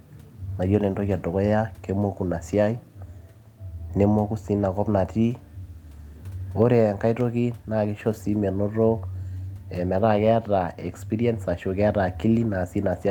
naa yiolo entoki edukuya kemoku ina siai nemoku sii inakop natii ore enkay toki naa kisho sii menoto ee metaa keeta experience ashu keeta akili naasie ina siai